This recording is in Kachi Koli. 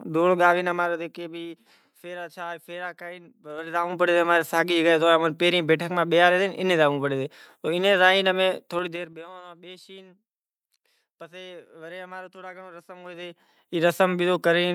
وری زانڑوں پڑے سے ساگی جکے بیٹھک میں پہریں بیہاریوں سے او ساگی میں زانڑو پڑے سے۔ پسی ای رسم کرے ورے اماڑی تھوڑا گھنڑو رسم ہوئے